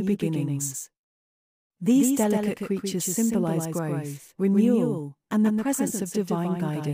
new beginnings. These delicate creatures symbolize growth, renewal, and the presence of divine